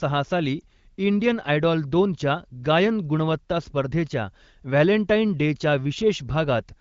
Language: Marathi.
सहा साली, इंडियन आयडॉल दोनच्या गायन गुणवत्ता स्पर्धेच्या व्हॅलेंटाईन डेच्या विशेष भागात